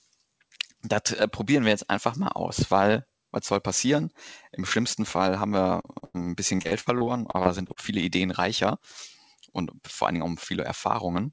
Das äh, probieren wir jetzt einfach mal aus, weil was soll passieren? Im schlimmsten Fall haben wir ähm, ein bisschen Geld verloren, aber sind um viele Ideen reicher und vor allen Dingen um viele Erfahrungen.